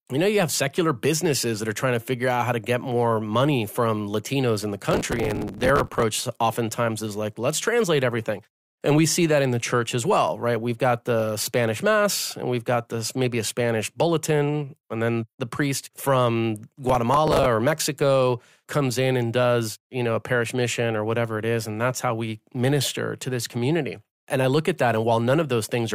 you know, you have secular businesses that are trying to figure out how to get more money from Latinos in the country. And their approach oftentimes is like, let's translate everything. And we see that in the church as well, right? We've got the Spanish Mass, and we've got this maybe a Spanish bulletin, and then the priest from Guatemala or Mexico comes in and does, you know, a parish mission or whatever it is, and that's how we minister to this community. And I look at that, and while none of those things are